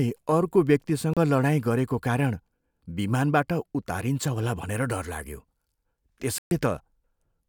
अर्को व्यक्तिसँग लडाइँ गरेको कारण विमानबाट उतारिन्छ होला भनेर डर लाग्यो। त्यसैले त